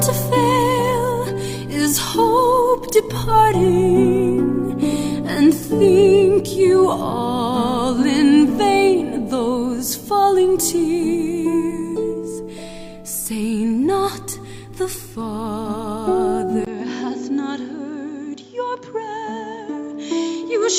to fail? Is hope departing? And think you all in vain those falling tears? Say not the Father hath not heard your prayer. You shall